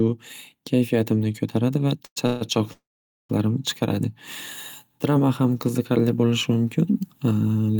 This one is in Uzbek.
u kayfiyatimni ko'taradi va charchoqlarimni chiqaradi drama ham qiziqarli bo'lishi mumkin